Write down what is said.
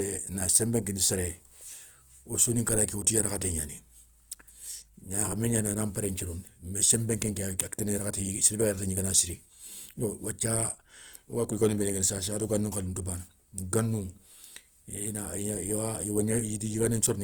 na sénbé nkini séré, wo soninkara ken iti yarakhaté gnani, gnakhamé gnani a na npéré nthirondi, mé senbé nké nké kéni sereba ga yarakhatana siri, yo wathia woga kou yigandou béni yigana sassa a do gani gnigandou nta bana, gani ina yigandé nthiorono